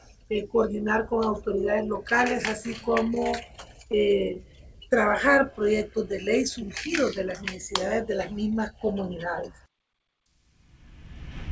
eh, coordinar con autoridades locales, así como trabajar proyectos de ley surgidos de las necesidades de las mismas comunidades.